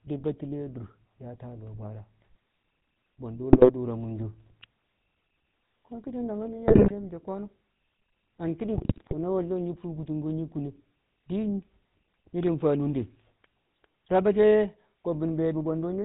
de Batile dur yaata lo̱o̱ Bwaara bwe̱ndu̱ lo̱o̱ dur a munsho ko̱ ki̱ni̱ng nangwu̱ mi̱ ye̱rni̱n de̱ mi̱ so̱ ko̱nu̱n a ki̱ni̱ng fo̱no̱ wolyong nyi̱ fu̱ku̱ti̱ngki̱n nyi̱ kune din nyi̱ mfaa nunde, rab e̱ she̱ kobbin bwe̱ndu̱ nyi̱